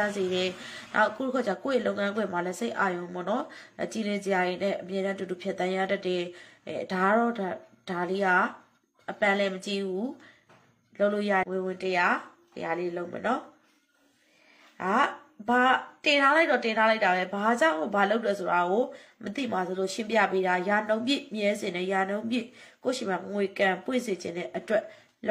န်းစေတယ်။နောက်အခုတစ်ခါကျကိုယ့်ရဲ့လုပ်ငန်းခွင်မှာလည်းစိတ်အာရုံပေါ့နော်။ကြည်လင်ကြရည်နဲ့အမြဲတမ်းတူတူဖြတ်တန်းရတတ်တယ်။အဲဒါကတော့ဒါဒါလေးကအပန်းလည်းမကြည့်ဘူး။လုပ်လို့ရဝင်ဝင်တရားတရားလေးလုပ်မယ်နော်။ဒါဘာတင်ထားလိုက်တော့တင်ထားလိုက်တာပဲဘာကြောင့်ဘာလုပ်တယ်ဆိုတာကိုမသိပါဆိုလို့ရှင်းပြပေးတာရာနှုံပြည့်မြဲစင်တဲ့ရာနှုံပြည့်ကိုရှိမှငွေကံပွင့်စေခြင်းတဲ့အတွက်လ